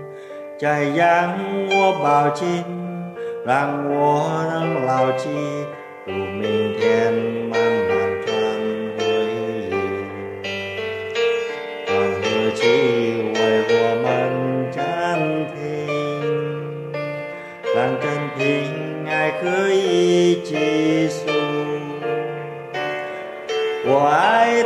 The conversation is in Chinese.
再让我抱紧。让我能牢记，祝明天慢慢转回。忆。让回忆缓我们暂停，让真情爱可以结束。我爱